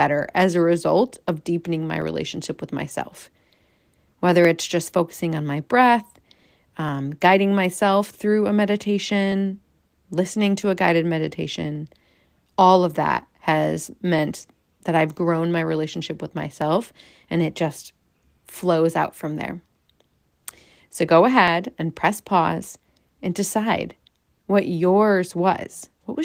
better as a result of deepening my relationship with myself. Whether it's just focusing on my breath, um, guiding myself through a meditation, listening to a guided meditation, all of that has meant that I've grown my relationship with myself and it just flows out from there. So go ahead and press pause and decide what yours was. What was